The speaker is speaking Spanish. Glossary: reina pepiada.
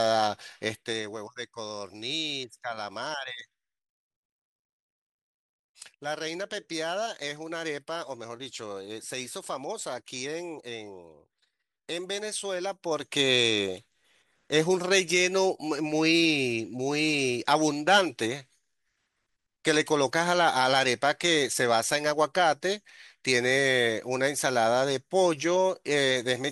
este, huevos de codorniz, calamares. La reina pepiada es una arepa, o mejor dicho, eh, se hizo famosa aquí en, en en Venezuela porque... Es un relleno mu- muy, muy abundante que le colocas a la, a la arepa que se basa en aguacate. Tiene una ensalada de pollo eh,